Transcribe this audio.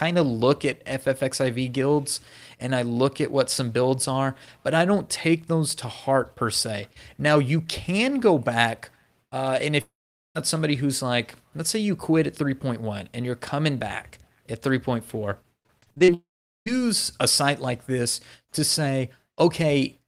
kind of look at FFXIV guilds and I look at what some builds are, but I don't take those to heart per se. Now you can go back uh, and if about somebody who's like, let's say you quit at 3.1 and you're coming back at 3.4, then use a site like this to say, okay,